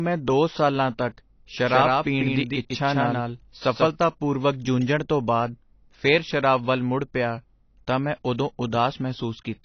ਮੈਂ ਦੋ ਸਾਲਾਂ ਤੱਕ ਸ਼ਰਾਬ ਪੀਣ ਦੀ ਇੱਛਾ ਨਾਲ ਸਫ਼ਲਤਾਪੂਰਵਕ ਜੂਝਣ ਤੋਂ ਬਾਅਦ ਫਿਰ ਸ਼ਰਾਬ ਵੱਲ ਮੁੜ ਪਿਆ ਤਾਂ ਮੈਂ ਉਦੋਂ ਉਦਾਸ ਮਹਿਸੂਸ ਕੀਤਾ